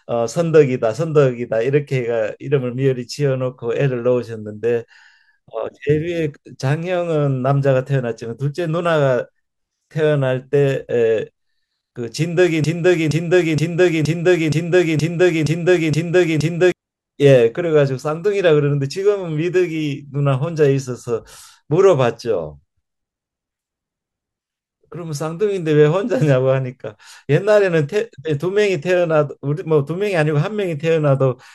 어, 선덕이다. 선덕이다. 이렇게 해가 이름을 미열이 지어 놓고 애를 놓으셨는데 어, 제비의 장형은 남자가 태어났지만 둘째 누나가 태어날 때 에, 그 진덕이 예, 그래가지고 쌍둥이라 그러는데 지금은 미덕이 누나 혼자 있어서 물어봤죠. 그러면 쌍둥이인데 왜 혼자냐고 하니까 옛날에는 태, 예, 두 명이 태어나도 우리 뭐 두 명이 아니고 한 명이 태어나도